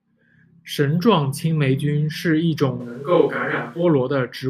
绳状青霉菌是一种能够感染菠萝的植